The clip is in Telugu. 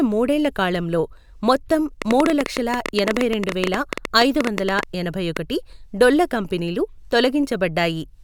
మూడేళ్ల కాలంలో మొత్తం మూడులక్షల ఎనభైరెండువేల ఐదువందల ఎనభైఒకటి డొల్ల కంపెనీలు తొలగించబడ్డాయి.